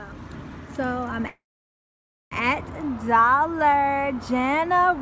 So I'm at Dollar